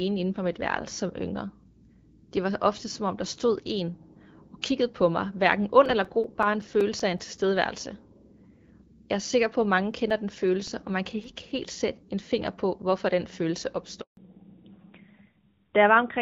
alene inden for mit værelse som yngre. Det var ofte som om, der stod en og kiggede på mig, hverken ond eller god, bare en følelse af en tilstedeværelse. Jeg er sikker på, at mange kender den følelse, og man kan ikke helt sætte en finger på, hvorfor den følelse opstår. Da jeg var omkring